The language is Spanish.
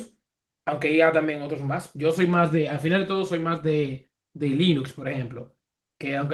aunque hay también otros más. Yo soy más de, al final de todo, soy más de, de Linux, por ejemplo, que aunque